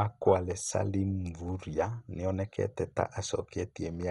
Kwale Salim Mvurya nĩ onekanĩte ta acoketie